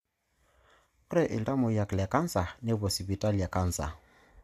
Ore iltamoyiak le cancer nepuo sipitali e cancer.